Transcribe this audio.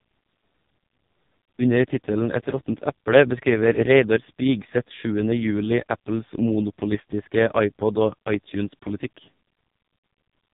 Under tittelen «Et råttent eple» beskriver Reidar Spigseth 7. juli Apples monopolistiske iPod- og iTunes-politikk.